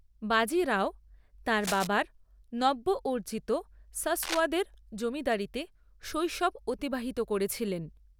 বাজি রাও তাঁর বাবার নব্য অর্জিত সাসওয়াদের জমিদারিতে শৈশব অতিবাহিত করেছিলেন।